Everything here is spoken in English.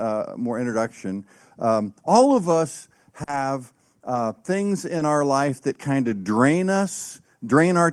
uh, more introduction. Um, all of us have uh, things in our life that kind of drain us, drain our